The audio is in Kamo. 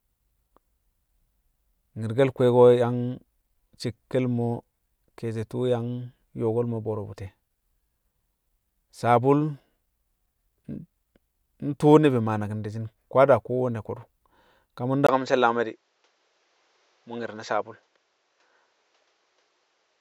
Nyi̱rke̱l kweeko̱ yang cekkel mo̱ ke̱e̱shi̱ tṵṵ yang yo̱o̱ke̱l bo̱ro̱ bṵti̱ e̱. Sabul ntṵṵ ni̱bi̱ maa naki̱n di̱shi̱n kwad e̱. Sabul ko̱dd ka mṵ ndakṵm nshe̱l--dangme̱ di̱, mṵ nyi̱r na sabul.